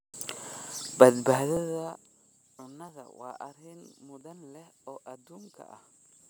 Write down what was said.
Badbaadada cunnada waa arrin mudnaan leh oo adduunka ah.